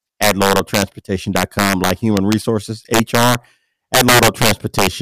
at loaduptransportation.com, like human resources, HR at loaduptransportation.com.